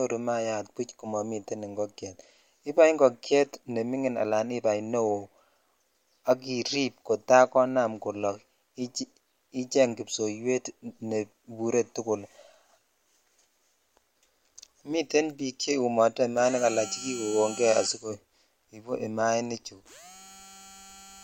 imayat buj komonii ingokyet imuch ibai nemingin ala neo ak irip kotaa konam kolok icheng ipsoiwet neibure tugul(puse)miten bik cheumote imainik ala chekikon kei asikoibe imainik chu.